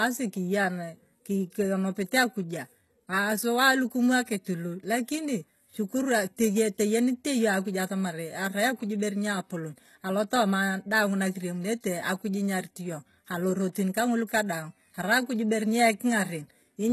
ibasi kiya kinupit akuja aa suwa lukimwekit lakini shukuru teyenete yong’o atamari arai akuj ibere ni opolon alotoma daang nakiriemunete akuj inyarit yong alorotin kang’ulu kadaana arai akuj ibere ni eking’aren